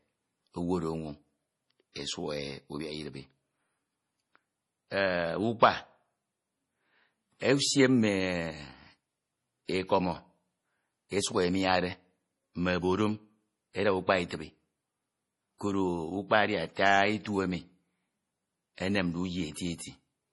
owu oro onwoñ esuk e ubiak idibi. ee Ukpa esie mmo iko̱mọ esuk emiade mme obodon eda ukpa etibi koro ukpa edi ata etu emi enemde uyi eti eti eti